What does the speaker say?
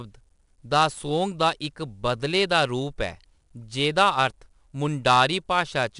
'दा:सोंग' दा इक बदले दा रूप ऐ जेह्‌दा अर्थ मुंडारी भाशा च